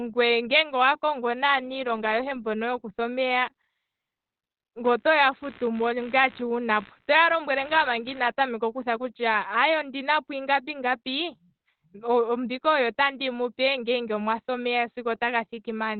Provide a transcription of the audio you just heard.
ngeenge owa kongo ne aanilonga yohe mba yokutha omeya, ngweye otoya futumo ngaa ne shi wunapo, otoya lombwele ngaa manga inaya tameka okutha kutya aye ondinapo ingapi ngapi, mbika oyo tandi mupe ngele omwathe omeya sigo taga thiki maandjetu,